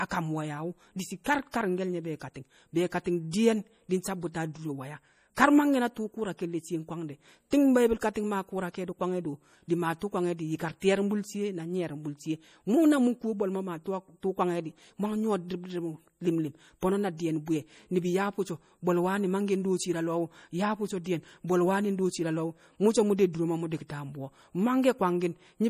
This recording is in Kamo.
a kam waya wu̱, di̱shi̱ kar kari̱ngke̱l nƴe̱ be̱e̱kati̱ng. Be̱e̱kati̱ng di̱ye̱n di̱ nsabbu̱ti̱ adure waya, kar mangkẹ na tu̱u̱ ku̱u̱ra ke̱lle̱ shiye nkwang de̱. Ti̱ng be̱e̱kati̱ng maa ku̱u̱ra ke̱e̱di̱ kwange̱ do, di̱ maa tu̱u̱ kwange̱ do, di̱ yi̱kar ti̱ye̱ru̱mbu̱l shiye na nyi̱ƴe̱ru̱mbu̱l shiye. Mu̱ na mu̱ nkuwo bo̱l mo̱ maa tu̱u̱ a maa tu̱u̱ kwange̱ di̱, mu̱ a nyu̱wo̱ le̱bdi̱r re̱ mo̱ li̱m li̱m. Fo̱no̱ na di̱ƴe̱n bwi̱ye̱ ni̱bɨɪ yaa fu̱ so̱ bwe̱le̱ wani̱ mangke̱ ndo shi̱i̱r a lo̱o̱ wu̱, yaa fu̱ so̱ di̱ye̱n, bwe̱le̱ wani̱ ndo shi̱i̱r a lo̱o̱ wu̱, mu̱ so̱ mu̱ de dure mo̱ mu̱ di̱kta mbu̱wo̱. Mangke̱ kwangki̱n, nyi̱